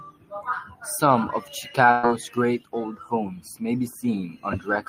Some of Chicago's great old homes may be seen on Drexel